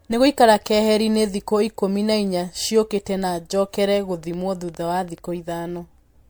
Nĩgũikara keherinĩ thikũ ikũmi na inya ciokĩte na jokere gũthimwo thutha wa thikũ ithano.